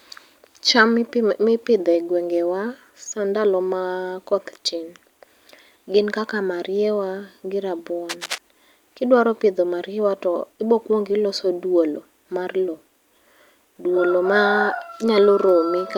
cham mipidhi e gwengewa saa ndalo ma koth tin gin kaka mariewa gi rabuon. Kidwa pidho mariewa tibo kuong iloso duolo mar loo. Duolo manyalo romi